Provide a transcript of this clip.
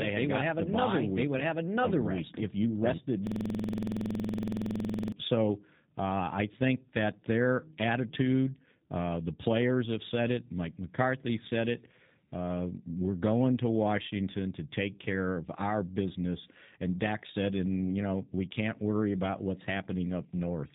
they had got the buy, they would have another week. Of, of rest if you rested so uh, I think that their attitude, uh, the players have said it, Mike McCarthy said it. Uh, we're going to Washington to take care of our business, and Dak said, "In you know, we can't worry about what's happening up north."